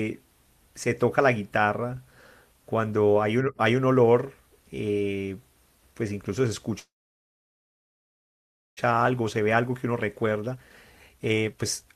se toca la guitarra, cuando hay un, hay un olor, eh, pues incluso se escucha algo, se ve algo que uno recuerda, eh, pues